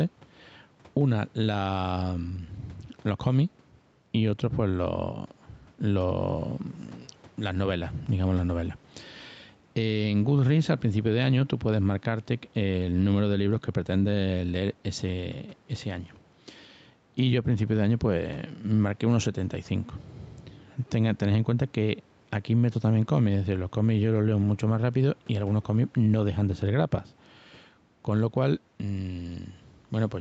Una, la, los cómics y otro, pues los, las novelas, digamos las novelas. En Goodreads, al principio de año, tú puedes marcarte el número de libros que pretendes leer ese año. Y yo a principio de año pues marqué unos 75. Tenga, tened en cuenta que aquí meto también cómics, es decir, los cómics yo los leo mucho más rápido y algunos cómics no dejan de ser grapas. Con lo cual, mm, bueno, pues